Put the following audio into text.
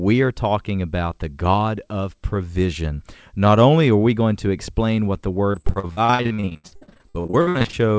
we are talking about the God of provision. Not only are we going to explain what the word provide means, but we're going to show